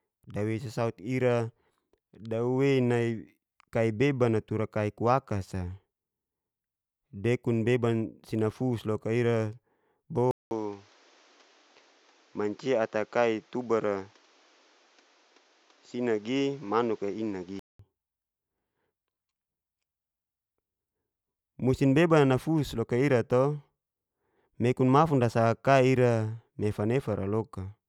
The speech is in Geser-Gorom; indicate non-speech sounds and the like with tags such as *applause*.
Dawei sasaut ira, dawei nai kai beben tura ku kuakas'a, dekun bebeban si dafus loka ira boo manci at kai tubar'a si nagi manuk'a nagi *hesitation* musim beban'a nafus loka ira to mekon mafun dasaka kai ira nefa-nefa'ra loka,